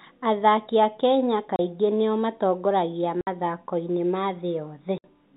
Athaki a Kenya kaingĩ nĩo matongoragia mathako-inĩ ma thĩ yothe.